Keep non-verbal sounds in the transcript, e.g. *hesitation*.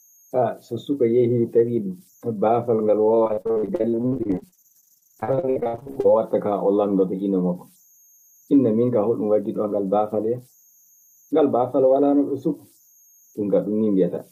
*hesitation* so suka yehi tawi baafal ngal woowaa tawde galle muuɗum, arannde kaa fuu ko oo watta kaa o lanndoto ina makko; inna minkaa woɗum waddi ngal baafal ɗoo ya? ngal baafal walaano ɗoo suku, ɗum kaa ɗum nii mbiyata.